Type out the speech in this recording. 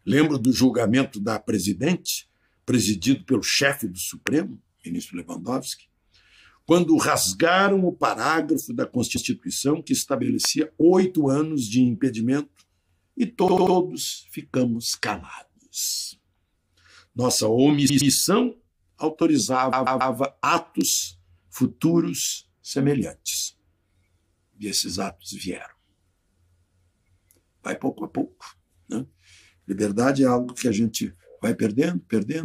Lembro do julgamento da presidente, presidido pelo chefe do Supremo, ministro Lewandowski, quando rasgaram o parágrafo da Constituição que estabelecia oito anos de impedimento e todos ficamos calados. Nossa omissão autorizava atos futuros semelhantes. E esses atos vieram. Vai pouco a pouco. Né? Liberdade é algo que a gente vai perdendo, perdendo,